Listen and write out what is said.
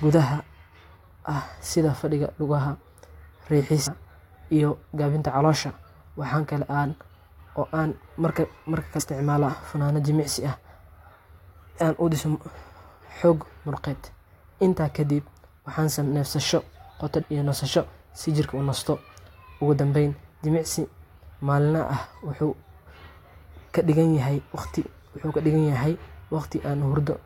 gudaha ah sida fadhiga lugaha , Ugu dambayn, jimicsiga maalinlaha ah wuxuu ka dhigan yahay waqti aan u huray nafayda iyo caafimaadkayga. Wuxuu hagaajiyaa hurdadayda, niyadayda, riixista jidhka , iyo gaabinta caloosha Waxa kale oo aan mararka qaar isticmaalaa funaan jimicsi ama aan u dhiso xoog muruqeed. Intaas kaddib, waxaan sameeyaa neefsasho qoto iyo nasasho si jidhka u nasto una bogsado. Ugu dambayn, jimicsiga maalinlaha ah wuxuu ka dhigan yahay waqti aan u huray nafayda iyo caafimaadkayga. Wuxuu hagaajiyaa hurdadayda,